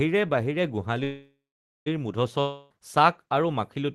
বাহিৰে বাহিৰে গোঁহালীৰ মুধচত চাক আৰু